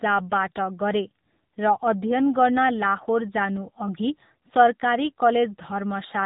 पन्जाबबाट गरे र अध्ययन गर्न लाहोर जानुअघि सरकारी कलेज धर्मशाला